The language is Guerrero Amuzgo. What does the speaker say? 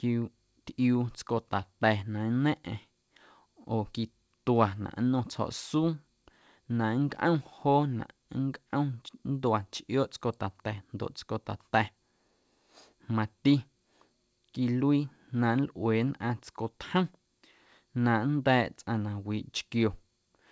quiutꞌiuu tsco tata̱ na nna̱ⁿꞌa̱ⁿ oo quituanaꞌ nnom tsjo̱ꞌsuu na nncꞌom joonaꞌ nncꞌom nntua nchꞌiooꞌ tsꞌoom tata̱ ndoꞌ tsco ta̱ta̱, mati quiluii na nlꞌuee nnꞌaⁿ tscotjom na nnda̱a̱ꞌ tsꞌaⁿ na wiiꞌ chquio